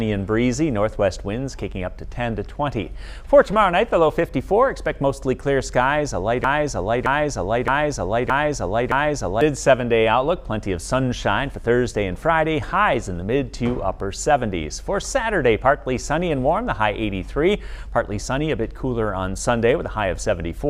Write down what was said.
and breezy, northwest winds kicking up to 10 to 20. For tomorrow night, the low 54, expect mostly clear skies, a lighter extended seven-day outlook, plenty of sunshine for Thursday and Friday, highs in the mid to upper 70s. For Saturday, partly sunny and warm, the high 83, partly sunny, a bit cooler on Sunday with a high of 74,